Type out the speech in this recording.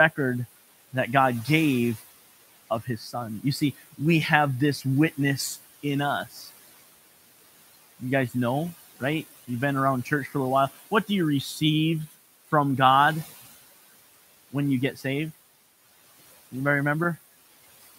record that God gave of his son. You see, we have this witness in us. You guys know, right? You've been around church for a little while. What do you receive from God when you get saved? Anybody remember?